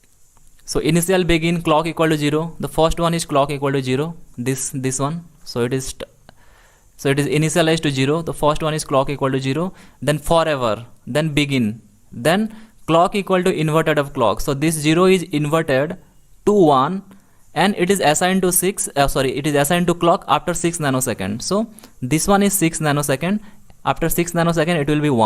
so initial begin clock equal to 0 the first one is clock equal to 0 this this one so it is so it is initialized to 0 the first one is clock equal to 0 then forever then begin then clock equal to inverted of clock so this 0 is inverted to 1 and it is assigned to 6 uh, sorry it is assigned to clock after 6 nanosecond so this one is 6 nanosecond after 6 nanosecond it will be